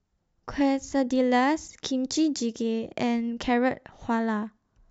Quesadillas Kimchi Jjigae and Carrot Halwa